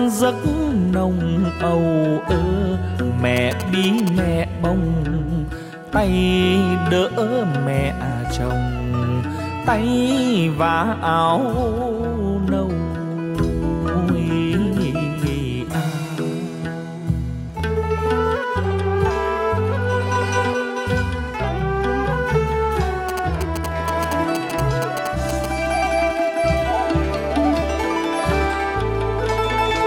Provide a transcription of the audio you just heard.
giấc nồng âu ơ mẹ bí mẹ bông tay đỡ mẹ chồng tay vá áo nâu